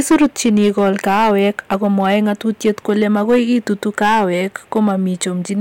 Makisurutyin ikol kahawek ago mwoe ngatutiet kole makoi itutu kahawek komomi chomchinetab